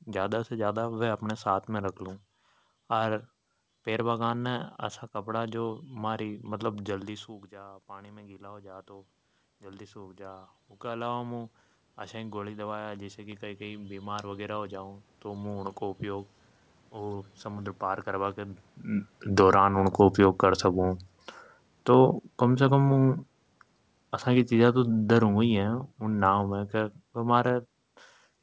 अर फेर् बा कान ने जल्दी सुख बा हाला कपड़ा। इ के अलावा असा की गोली दवाया। की जद मुं बीमार हो जाऊँ तो समुद्र पार करबा के दौरान मु उनको उपयोग कर सकूँ। तो कम से कम मु असा की चिजा तो धरुन्गु है की नाव मे के महारे